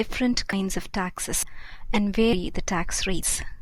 different kinds of taxes and vary the tax rates.